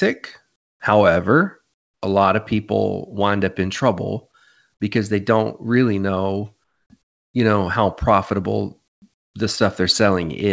However, a lot of people wind up in trouble because they don't really know, you know, how profitable the stuff they're selling